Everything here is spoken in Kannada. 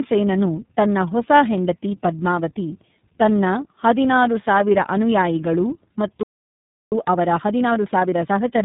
ಸೇನನು ತನ್ನ ಹೊಸ ಹೆಂಡತಿ ಪದ್ಮಾವತಿ, ತನ್ನ ಹದಿನಾರು ಸಾವಿರ ಅನುಯಾಯಿಗಳು ಮತ್ತು ಅವರ ಹದಿನಾರು ಸಾವಿರ